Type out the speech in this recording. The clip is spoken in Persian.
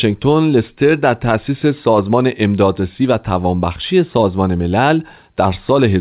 واشنگتن لستر در تأسیس سازمان امدادرسی و توانبخشی سازمان ملل در سال